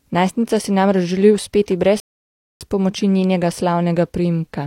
Najstnica si namreč želi uspeti brez pomoči njenega slavnega priimka.